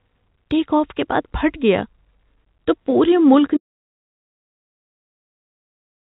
ٹیک off کے بعد پھٹ گیا تو پورے ملک